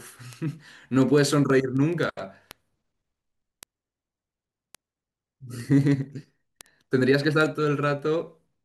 uff, no puedes sonreír nunca. Tendrías que estar todo el rato